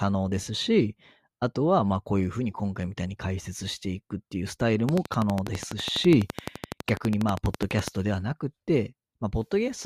可能ですし、あとは、まあこういうふうに今回みたいに解説していくっていうスタイルも可能ですし、逆にまあ、ポッドキャストではなくて、まあ、ポッドキャス